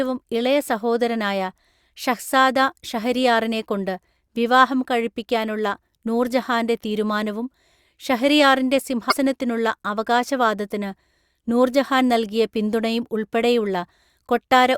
ഇളയ സഹോദരനായ ഷഹ്സാദ ഷഹരിയാറിനെ കൊണ്ട് വിവാഹം കഴിപ്പിക്കാനുള്ള നൂർജഹാൻ്റെ തീരുമാനവും ഷഹരിയാറിൻ്റെ സിംഹാസനത്തിനുള്ള അവകാശവാദത്തിന് നൂർജഹാൻ നൽകിയ പിന്തുണയും ഉൾപ്പെടെയുള്ള കൊട്ടാര